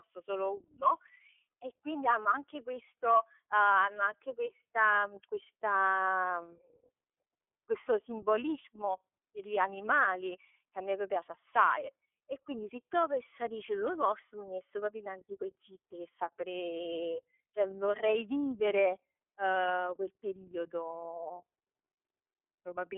solo uno e quindi hanno anche questo, hanno anche questa, questa questo simbolismo per gli animali, che a me m' piace assaje. E quindi si proprj avess dicere nu post, me ne jess proprio in antico Egitto e m' jess a verè, ceh vorrei vivere quel periodo, probabilmente